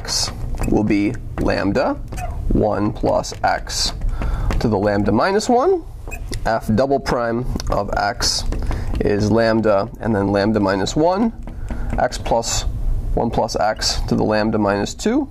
x, will be lambda 1 plus x to the lambda minus 1. f double prime of x is lambda and then lambda minus 1, x plus 1 plus x to the lambda minus 2.